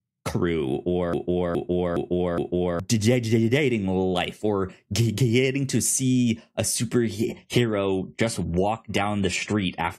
crew or dating life or getting to see a superhero just walk down the street after